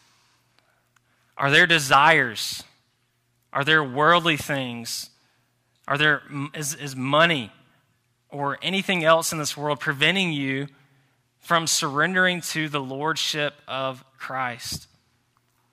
Are there desires? Are there worldly things? Are there is, is money or anything else in this world preventing you from surrendering to the lordship of Christ?